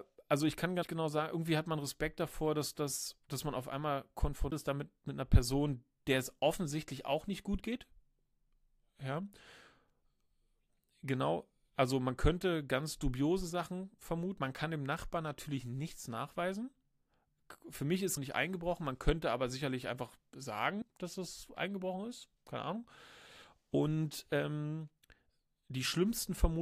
also ich kann gar nicht genau sagen, irgendwie hat man Respekt davor, dass, dass, dass man auf einmal konfrontiert ist damit mit einer Person, der es offensichtlich auch nicht gut geht. Ja. Genau. Also man könnte ganz dubiose Sachen vermuten. Man kann dem Nachbarn natürlich nichts nachweisen. Für mich ist nicht eingebrochen. Man könnte aber sicherlich einfach sagen, dass es eingebrochen ist. Keine Ahnung. Und ähm, die schlimmsten Vermutungen